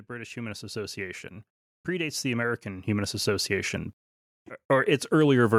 British Humanist Association, predates the American Humanist Association, or its earlier